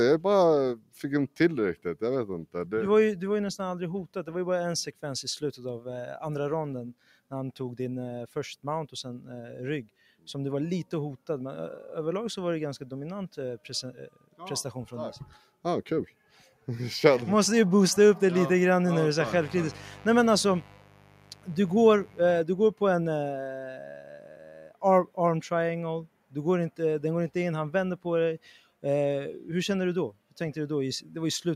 jag bara fick inte till det riktigt. Jag vet inte. Det... Du, var ju, du var ju nästan aldrig hotad, det var ju bara en sekvens i slutet av eh, andra ronden när han tog din eh, first mount och sen eh, rygg som du var lite hotad men eh, överlag så var det ganska dominant eh, presen, eh, prestation ja, från dig. Ja, kul. Måste ju boosta upp det lite grann nu när du är så självkritisk. Nej men alltså du går, eh, du går på en eh, arm, arm triangle, du går inte, den går inte in, han vänder på dig. Eh, hur känner du då? Hur tänkte du då? Det var i slutet